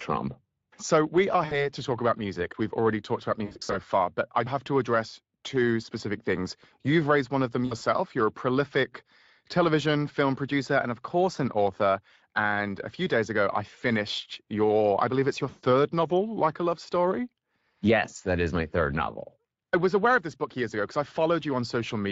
Trump. So we are to talk about music. We've already talked about music so far, but I have to address two specific things. You've raised one of them yourself. You're a prolific television, film producer, and of course, an author. And a few days ago, I finished your, I believe it's your third novel, Like a Love Story. Yes, that is my third novel. I was aware of this book years ago because I followed you on social